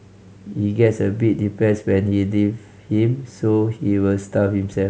he gets a bit depressed when he leave him so he will starve himself